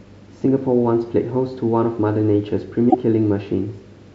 Singapore once played host to one of Mother Nature's premium killing machines